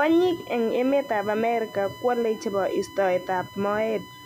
Kwonyik eng emet ab Amerika kwolei chebo istoet ab moet.